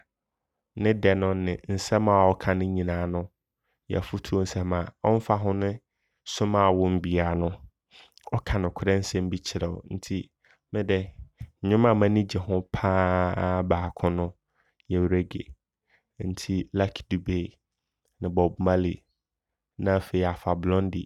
ne dɛ no ne nsɛm a ɔɔka no nyinaa no yɛ afutuo nsɛm a ɔmfa ho ne som a wo wɔm biaa no ɔka nokorɛ nsɛm bi kyerɛ wo. Nti medɛ nnwom a m'ani gye ho paa baako no yɛ Raggae. Nti Lucky Dube ne Bob Marley na afei Apha Blonde